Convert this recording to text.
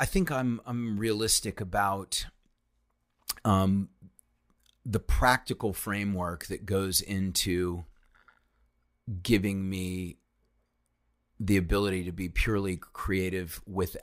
I think I'm I'm realistic about um, the practical framework that goes into giving me the ability to be purely creative with